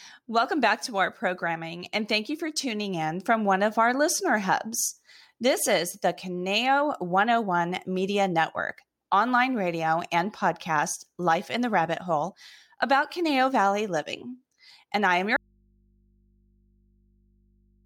Welcome back to our programming, and thank you for tuning in from one of our listener hubs. This is the Conejo 101 Media Network, online radio and podcast, Life in the Rabbit Hole, about Conejo Valley living. And I am your